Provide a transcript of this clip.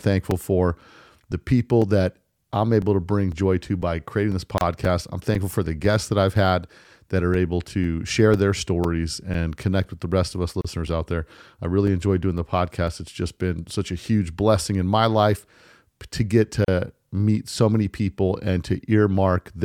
thankful for the people that I'm able to bring joy to by creating this podcast. I'm thankful for the guests that I've had that are able to share their stories and connect with the rest of us listeners out there. I really enjoy doing the podcast. It's just been such a huge blessing in my life to get to meet so many people and to earmark